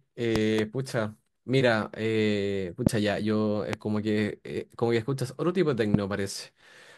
eh, pucha, mira, eh, pucha, ya, yo es como que, eh, como que escuchas otro tipo de tecno, parece.